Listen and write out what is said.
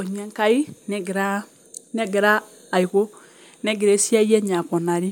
enkai negira aiko , negira esiai enye aponari